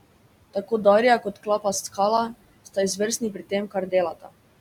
Tako Darja kot klapa Skala sta izvrstni pri tem, kar delata.